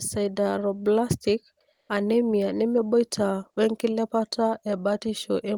sideroblastic anemia nemeboita we nkilepata ebatisho